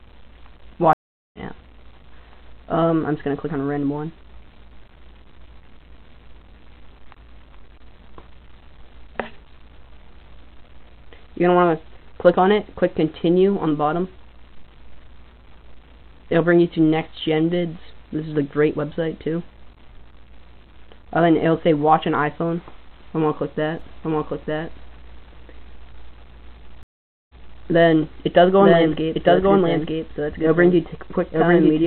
watch now. Um, I'm just going to click on a random one. You're going to want to click on it, click continue on the bottom, It'll bring you to Next Gen Vids. This is a great website, too. And then it'll say watch an iPhone. I'm going to click that. Then, it does go on landscape, so that's a good thing. It'll bring you to QuickTime Media